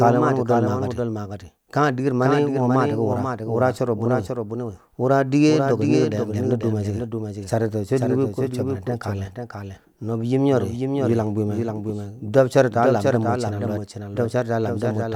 mwa mati kalewo ma mwo dol makati, kanghe diger mani wo mo mati ki wura chorbo bwini wi, wura dige ki dok de nii ki lemde dume chike charito cho dige ki chobbi nente kale, na mo yim nyodi ywellan bwi mwe, dob charito a lam da mor chunan luwe dob charito a